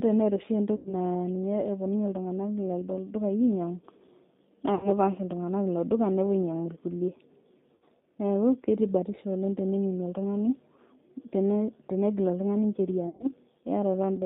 teneeta oshi entoki naapuonunye iltunganak lelo dukayi ainyiang. naa kepaash iltunganak ilo duka nepuo ainyiang irkulie. neelu ketii batisho oleng teneiminie oltungani. tenegil oltungani ncheriani eyarotoo oo